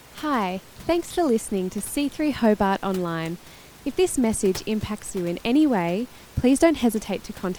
Hi, thanks for listening to C3 Hobart Online. If this message impacts you in any way, please don't hesitate to contact